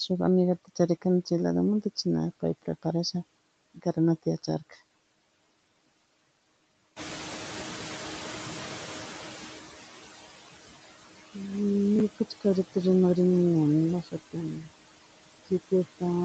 shuk amigata charikanchik ladumunta shina pay preprasha karanata yacharka. ñukuchik kay ratu rimakrinimi imashuti chay fiesta